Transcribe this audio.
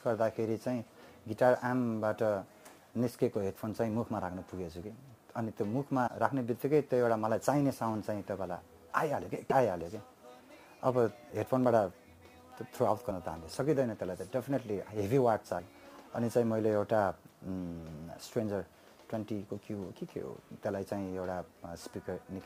गर्दाखेरि चाहिँ गिटार आमबाट निस्केको हेडफोन चाहिँ मुखमा राख्न पुगेछु कि अनि त्यो मुखमा राख्ने बित्तिकै त्यो एउटा मलाई चाहिने साउन्ड चाहिँ त्यो बेला आइहाल्यो कि आइहाल्यो कि अब हेडफोनबाट त्यो थ्रु आउट गर्न त हामीले सकिँदैन त्यसलाई त डेफिनेटली हेभी वाट चाहियो अनि चाहिँ मैले एउटा स्ट्रेन्जर ट्वेन्टीको क्यु के के हो त्यसलाई चाहिँ एउटा स्पिकर